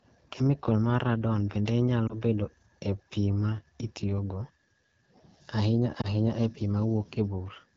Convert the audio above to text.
kemikol mar Radon bende nyalo bedo e pi ma itiyogo, ahiny ahinya e pi ma wuok e bur.